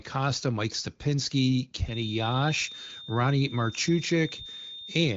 Costa, Mike Stepinski, Kenny Yash, Ronnie Marchuchik and